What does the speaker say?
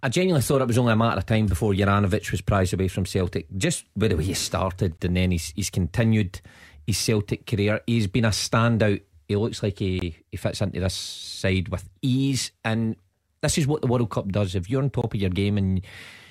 I genuinely thought it was only a matter of time before Juranovic was prized away from Celtic. Just by the way he started and then he's, he's continued his Celtic career. He's been a standout. He looks like he, he fits into this side with ease. And this is what the World Cup does. If you're on top of your game and